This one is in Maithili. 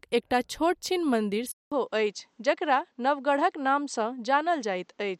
एकटा छोटा छीन मन्दिर सेहो अछि जकरा नवगढ़क नामसँ जानल जाइत